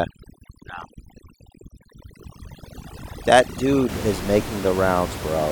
No. That dude is making the rounds, bro.